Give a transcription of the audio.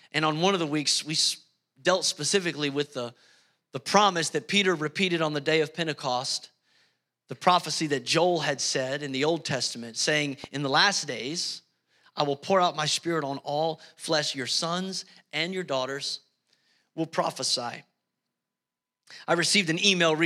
And on one of the weeks, we dealt specifically with the, the promise that Peter repeated on the day of Pentecost, the prophecy that Joel had said in the Old Testament, saying, In the last days, I will pour out my spirit on all flesh. Your sons and your daughters will prophesy. I received an email